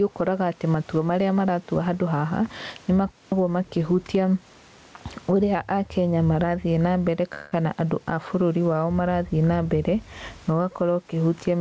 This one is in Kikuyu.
ũkoraga atĩ matua marĩa maratuo handũ haha nĩ makoragwo makĩhutia ũrĩa a Kenya marathiĩ na mbere kana ũrĩa andũ a bũrũri wao marathiĩ na mbere, na ũgakorwo ũkĩhutia